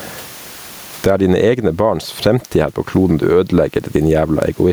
Det er dine egne barns fremtid her på kloden du ødelegger, din jævla